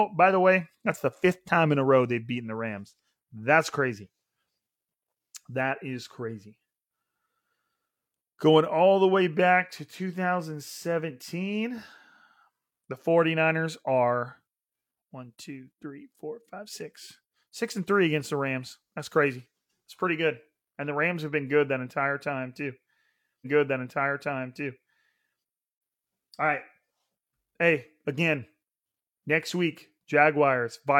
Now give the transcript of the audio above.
Oh, by the way, that's the fifth time in a row they've beaten the Rams. That's crazy. That is crazy. Going all the way back to 2017. The 49ers are one, two, three, four, five, six, six and three against the Rams. That's crazy. It's pretty good. And the Rams have been good that entire time, too. All right. Hey, again, next week, Jaguars,